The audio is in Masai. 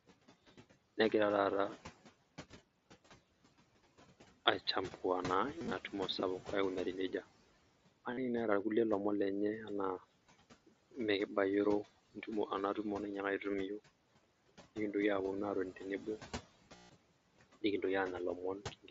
negira taata aaichambua ele sirua imaniki naaji eeta rkulie lomon lenye anaa mekibayioro ena tumo nanyaaka aitutum iyiok pee kintoki apuonu atoni tenebo nikintoki aanya lomon tenebo kingirra